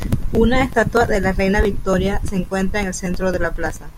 Una estatua de la reina Victoria se encuentra en el centro de la plaza.